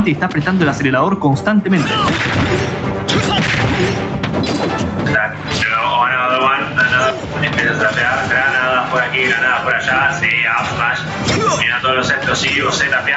y está apretando el acelerador constantemente. No, no, one, no, no. Empiezas a tapear, granadas por aquí, granadas por allá, sí, Asmash. smash. Mira todos los explosivos, se tapeando